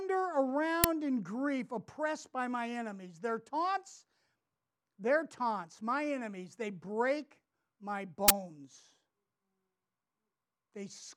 around in grief, oppressed by my enemies? Their taunts, their taunts, my enemies, they break my bones. They